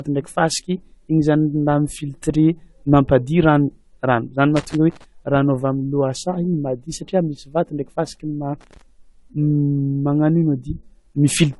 vato ndraiky fasiky igny zany mba mi-filtrer mampadio rano rano zany mahatonga hoe rano avy am'lohasaha io madio satria misy vato ndraiky fasiky ma- magnano ino edy, mi-filtrer